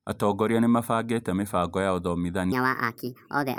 Atongoria nĩmabangĩte mĩbango ya ũthomithania wa aaki othe